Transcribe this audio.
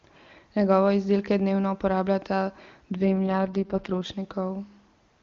Njegove izdelke dnevno uporabljata dve milijardi potrošnikov.